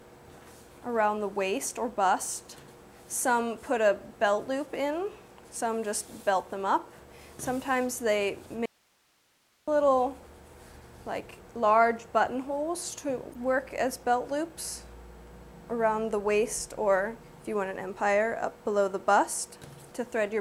around the waist or bust. Some put a belt loop in, some just belt them up. Sometimes they make little like large buttonholes to work as belt loops around the waist or if you want an empire up below the bust to thread your